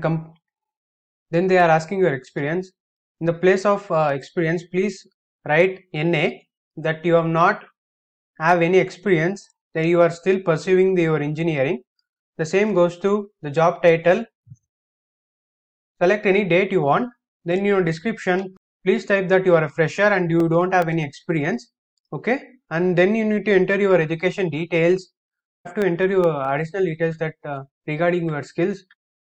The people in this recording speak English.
then they are asking your experience in the place of uh, experience please write na that you have not have any experience that you are still pursuing the, your engineering the same goes to the job title select any date you want then in your description please type that you are a fresher and you don't have any experience okay and then you need to enter your education details you have to enter your additional details that uh, regarding your skills